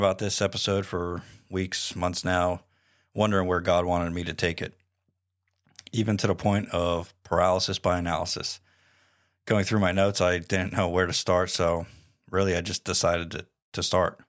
about this episode for weeks, months now, wondering where God wanted me to take it, even to the point of paralysis by analysis going through my notes, I didn't know where to start. So really, I just decided to, to start.